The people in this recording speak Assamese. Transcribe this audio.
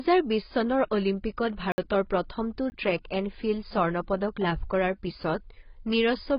বিছ চনৰ অলিম্পিকত ভাৰতৰ প্ৰথমটো ট্ৰেক এণ্ড ফিল্ড স্বৰ্ণ পদক লাভ কৰাৰ পিছত নীৰজ